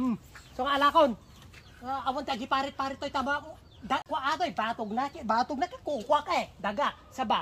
Mm. So nga alakon. Uh, awon ti agi parit parit toy tama ko. Da kwa adoy batog na batog na ka eh. Daga sabak